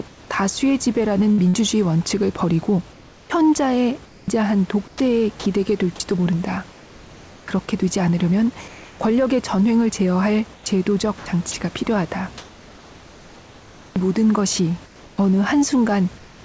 다수의 지배라는 민주주의 원칙을 버리고 현자의 인자한 독재에 기대게 될지도 모른다. 그렇게 되지 않으려면 권력의 전횡을 제어할 제도적 장치가 필요하다. 이 모든 것이 어느 한순간